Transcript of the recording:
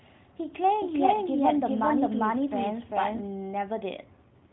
he claimed he had given the money to his friend but never did